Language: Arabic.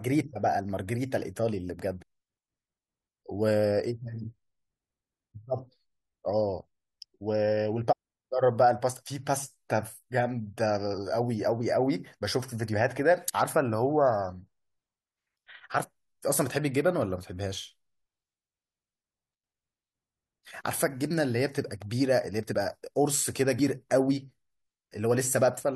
المارجريتا بقى المارجريتا الايطالي اللي بجد وايه تاني بالظبط اه و... والباستا جرب بقى الباستا في باستا جامده قوي قوي قوي بشوف في فيديوهات كده عارفه اللي هو عارفه انت اصلا بتحبي الجبن ولا ما بتحبهاش عارفه الجبنه اللي هي بتبقى كبيره اللي هي بتبقى قرص كده كبير قوي اللي هو لسه بقى